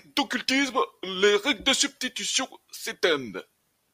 d'occultisme, les règles de substitution s'étendent.